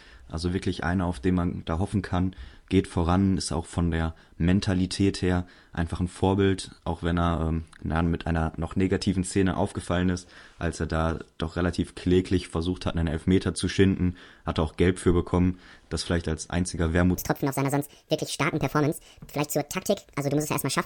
Also wirklich einer, auf den man da hoffen kann, geht voran, ist auch von der Mentalität her einfach ein Vorbild, auch wenn er ähm, Gnaden mit einer noch negativen Szene aufgefallen ist, als er da doch relativ kläglich versucht hat, einen Elfmeter zu schinden, hat er auch Gelb für bekommen, das vielleicht als einziger Wermutstropfen auf seiner sonst wirklich starken Performance. Vielleicht zur Taktik, also du musst es ja erstmal schaffen,